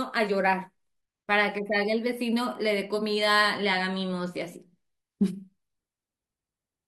a llorar. Para que salga el vecino, le dé comida, le haga mimos y así.